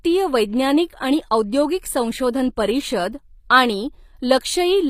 वैज्ञानिक आणि औद्योगिक संशोधन परिषद आणि लक्षई